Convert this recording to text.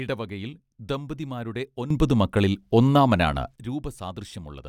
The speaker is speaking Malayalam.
ഇടവകയിൽ ദമ്പതിമാരുടെ ഒൻപതു മക്കളിൽ ഒന്നാമനാണ് രൂപസാദൃശ്യമുള്ളത്